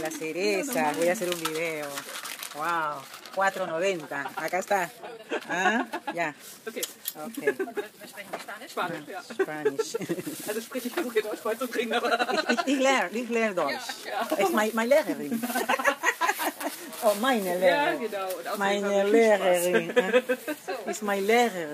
las cerezas. Voy a hacer un video. ¡Wow! 4.90. Acá está. Ah, ya. Ok. Okay. wir sprechen Spanisch? Spanisch, ja. Also sprich, ich versuche Deutsch beizubringen, aber... Ich, ich, ich lerne ich Deutsch. Ja. Ja. Ich, mein, Lehrerin. Oh, mijn Lehrerin. Ja, genau. Und meine Lehrerin. Is mijn Lehrerin.